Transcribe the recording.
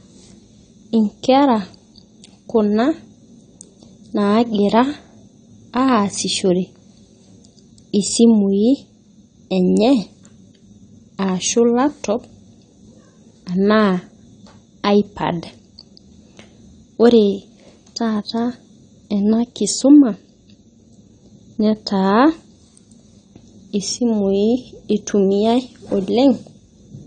Inkera kuna nagira aasishore isimui enye ashu laptop ana aipad ore taata enakisuma netaa esimui itumiai oleng